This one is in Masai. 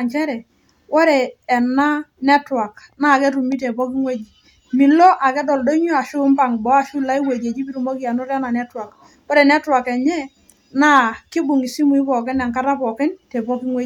nchere ore ena network naa ketumi te poki ng'ueji milo aked oldonyio ashu impang boo ashu ilo ae wueji eji pitumoki anoto ena network ore network enye naa kibung isimui pookin enkata pookin te poki